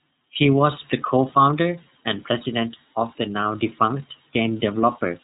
He was the co-founder and president of the now defunct game developer